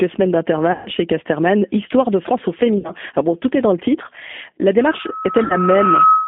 semaines d'intervalle, chez Casterman, Histoire de France au féminin. Alors bon, tout est dans le titre. La démarche est-elle même